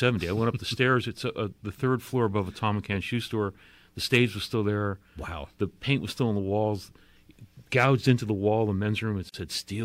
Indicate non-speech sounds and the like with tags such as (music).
I went up the (laughs) stairs. It's a, uh, a, uh, the third floor above a Thom McAn shoe store. The stage was still there. Wow. The paint was still on the walls gouged into the wall of the men's room and said "Steel